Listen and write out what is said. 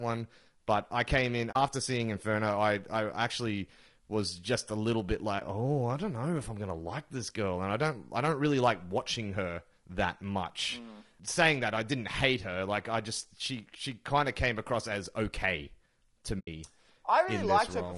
one, but I came in after seeing Inferno. I I actually was just a little bit like, oh, I don't know if I'm gonna like this girl, and I don't I don't really like watching her that much. Mm. Saying that, I didn't hate her. Like I just she she kind of came across as okay to me. I really liked her role.